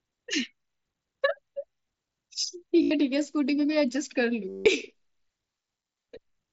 ठीक है ठीक है स्कूटी में भी एडजस्ट कर लूंगी